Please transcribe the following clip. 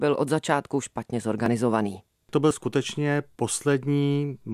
byl od začátku špatně zorganizovaný. To byl skutečně poslední,